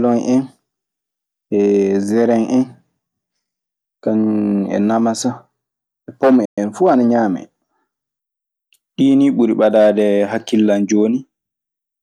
melon en ,e jeren en, kañum namasa e pom en fuu ana ñaamee. Ɗii nii ɓuri ɓadaade e hakkille an jooni